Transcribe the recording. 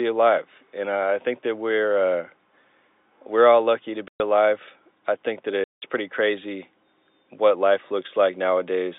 alive, and I think that we're uh, we're all lucky to be alive. I think that it's pretty crazy what life looks like nowadays,